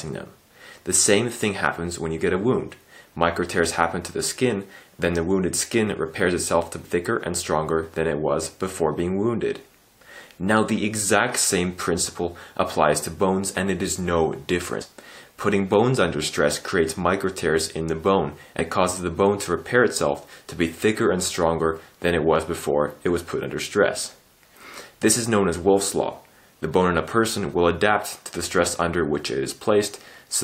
them. The same thing happens when you get a wound. Micro tears happen to the skin, then the wounded skin repairs itself to be thicker and stronger than it was before being wounded. Now the exact same principle applies to bones and it is no different. Putting bones under stress creates microtears in the bone, and it causes the bone to repair itself to be thicker and stronger than it was before it was put under stress. This is known as Wolff's Law. The bone in a person will adapt to the stress under which it is placed so